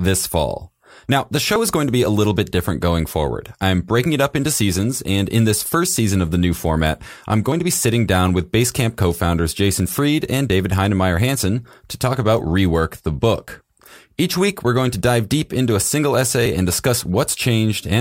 this fall. Now, the show is going to be a little bit different going forward. I'm breaking it up into seasons, and in this first season of the new format, I'm going to be sitting down with Basecamp co-founders Jason Fried and David Heinemeier Hansson to talk about Rework the book. Each week, we're going to dive deep into a single essay and discuss what's changed and